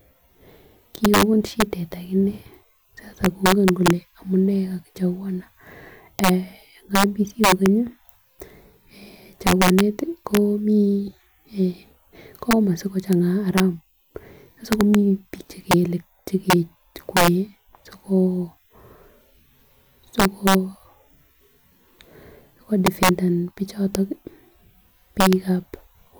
kikobun shidet akinee sasa kongen kole amunee kakichekuanan. Eeh en IEBC kokenyi chakuanet ko mii eeh kikomach sikochanga aram nyosin komii bik chekele chekekere siko koo sikoo ko defenden bichoton nii bikaab